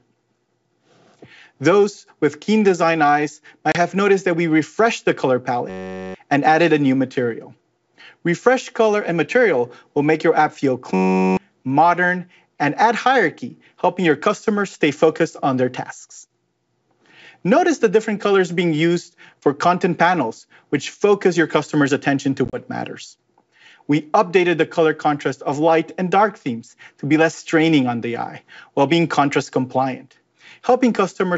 Those with keen design eyes might have noticed that we refreshed the color palette and added a new material. Refreshed color and material will make your app feel clean, modern, and add hierarchy, helping your customers stay focused on their tasks. Notice the different colors being used for content panels, which focus your customers' attention to what matters. We updated the color contrast of light and dark themes to be less straining on the eye while being contrast compliant helping customers